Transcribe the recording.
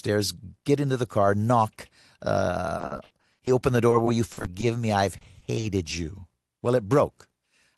stairs, get into the car, knock. Uh, he opened the door. Will you forgive me? I've hated you. Well, it broke.